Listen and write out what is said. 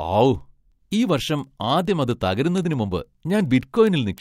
ഹാവൂ! ഈ വർഷം ആദ്യം അത് തകരുന്നതിന് മുമ്പ് ഞാൻ ബിറ്റ്കോയിനിൽ